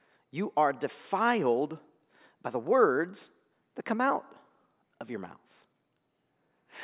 You are defiled by the words that come out of your mouth.